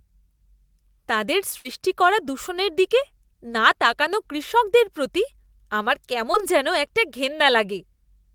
তাদের সৃষ্টি করা দূষণের দিকে না তাকানো কৃষকদের প্রতি আমার কেমন যেন একটা ঘেন্না লাগে।